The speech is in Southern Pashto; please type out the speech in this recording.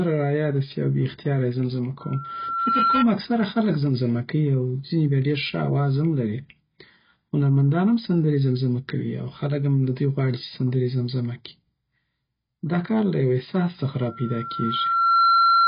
یاد ته راسی او بی اختیاره یی زمزمه کوم فکر کوم اکثره خلک زمزمه کوی او ځینی بیا دیرښه اواز هم لری هنرمندان هم سندری زمزمه کوی او خلک هم له دوی غواړی چی سندری زمزمه کړی دا کار له یوه احساس څخه را پیداکیږی